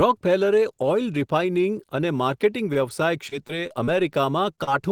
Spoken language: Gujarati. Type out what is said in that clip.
રોકફેલરે ઓઈલ રિફાઈનિંગ અને માર્કેટિંગ વ્યવસાય ક્ષેત્રે અમેરિકામાં કાઠું